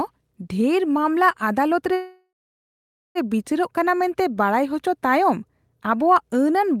ᱰᱷᱮᱨ ᱢᱟᱢᱞᱟ ᱟᱫᱟᱞᱚᱛ ᱨᱮ ᱵᱤᱪᱟᱹᱨᱚᱜ ᱠᱟᱱᱟ ᱢᱮᱱᱛᱮ ᱵᱟᱰᱟᱭ ᱦᱚᱪᱚ ᱛᱟᱭᱚᱢ ᱟᱵᱚᱣᱟᱜ ᱟᱹᱱᱟᱱ